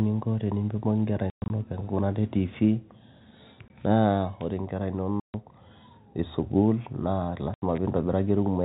eninko tenimpimoki inkera inonok enking'urata e tv[csnaa ore inkera inonok e school naa lazima peeintabiraki erumu